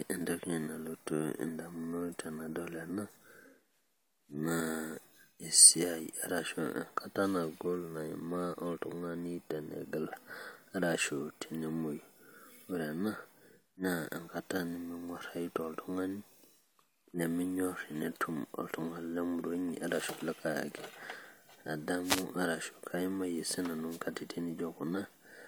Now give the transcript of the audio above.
entoki nalotu indamunot tenadol ena, naa esiai arashu enkata nagol naimaa oltung'ani tene arashu tenemoyu. Ore ena, enkata nemeng'uarrayu toltung'ani, niminyor enetum oltung'ani lemurua inyi arashu likae ake. Adamu arashu aimayie sinanu intokiting' naijo kuna,